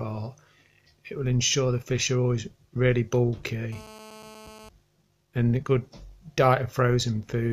heart, it will ensure the fish are always really bulky and a good diet of frozen food